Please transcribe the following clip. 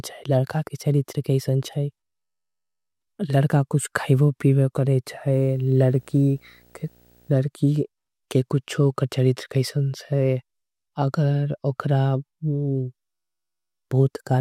छे लड़का कुछ। ख़ैबो पिबो छे लड़की के कुछो चरित्र कैसन छे अगर ओकर भूतकाल